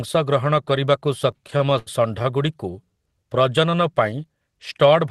ଅଂଶଗ୍ରହଣ କରିବାକୁ ସକ୍ଷମ ଷଣ୍ଢଗୁଡ଼ିକୁ ପ୍ରଜନନ ପାଇଁ ଷ୍ଟଡ୍